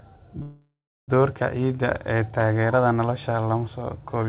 Doorka ciidda ee taageerada nolosha lama soo koobi